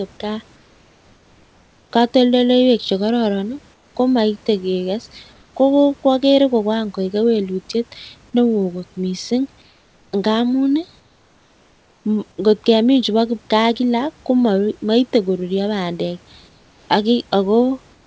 kigaa katoltoleiwek che kororon komaitei kekes. Ko kwagere ko kewelutiet neo kot mising ngamun ngot kemin chebo kipgaa kila komaitei korurio bandek. Ako